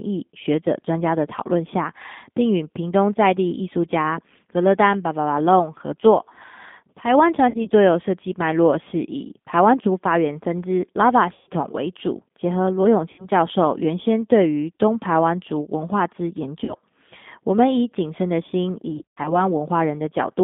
译学者专家的讨论下，并与屏东在地艺术家勒勒丹巴巴巴弄合作。台湾传奇最有设计脉络是以台湾族发源分支 Lava 系统为主，结合罗永清教授原先对于东台湾族文化之研究，我们以谨慎的心，以台湾文化人的角度